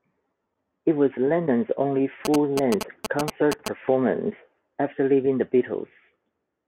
It was Lennon's only full-length concert performance after leaving the Beatles.